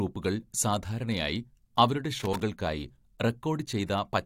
ട്രൂപ്പുകൾ സാധാരണയായി അവരുടെ ഷോകൾക്കായി റെക്കോർഡ് ചെയ്ത